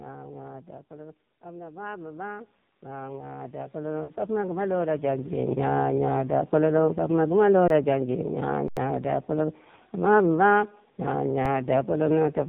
nya nya nya kololong nya nya nya kololong amna mamu ma jajajkolong amna mamau ma jajakolong papɨma